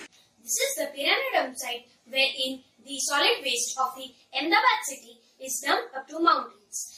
This is the Pirana dump site wherein the solid waste of the Ahmedabad city is dumped up to mountains.